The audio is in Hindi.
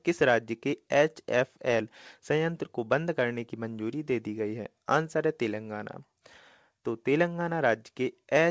किस राज्य के एच एफ एल संयंत्र को बंद करने की मंजूरी दे दी गई है आंसर है तेलंगाना तो तेलंगाना राज्य के